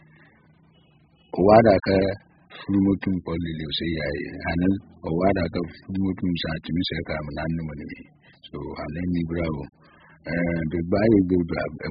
owadake fru muo time ne liliosigha ye ani owadake fru muo otu mene amene zatimim ke amene animimini so ani emi brao egu be gbaiyi egberi be